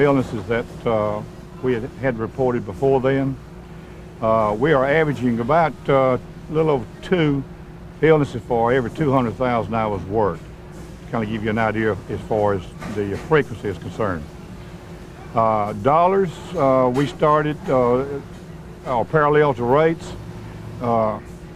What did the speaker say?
illnesses that uh, we had, had, reported before then. Uh, we are averaging about a uh, little over two illnesses for every 200,000 hours worked. kind of give you an idea as far as the frequency is concerned. Uh, dollars, uh, we started uh, parallel to rates